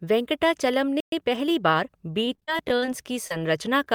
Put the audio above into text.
वेंकटाचलम ने पहली बार बीटा टर्न्स की संरचना